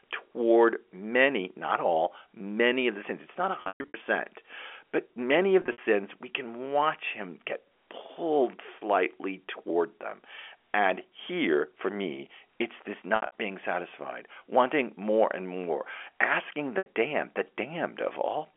toward many, not all, many of the sins. It's not 100%. But many of the sins, we can watch him get pulled slightly toward them. And here, for me, it's this not being satisfied, wanting more and more, asking the damned, the damned of all